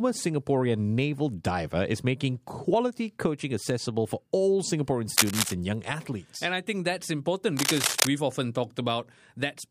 Singaporean naval diver is making quality coaching accessible for all Singaporean students and young athletes. And I think that's important because we've often talked about that